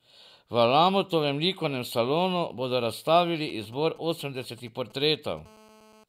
V Lamutovem likovnem salonu bodo razstavili izbor osemdesetih portretov.